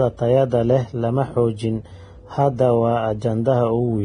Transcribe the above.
tayada leh lama xoojin. Hadda waa ajandaha ugu weyn.